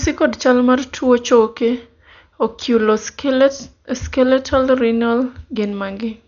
kod chal mar tuo choke Oculo skeletal renal gin mage?